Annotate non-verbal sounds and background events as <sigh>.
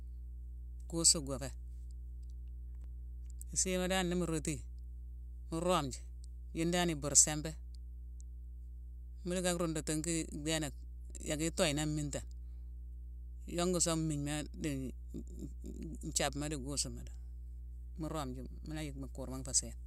Gusu ngo fé. I siima dan nimo rotu yi, mu rome ji, yune dan i bur simbé. Mu dika rundutinki déénack, yécki toye ni an mintane. Yongu song migna di <hesitation> n-nthibma di gusuma dorong, mu rome ji, mula yick mu kurma nfé sééne.